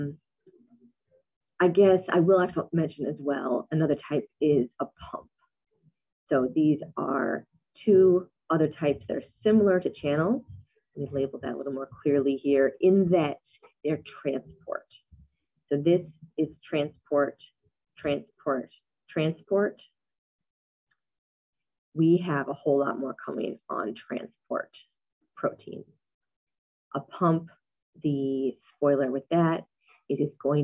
I guess I will actually mention as well, another type is a pump. So these are two other types that are similar to channels. We've label that a little more clearly here in that they're transport. So this is transport, transport, transport. We have a whole lot more coming on transport protein. A pump, the spoiler with that, it is going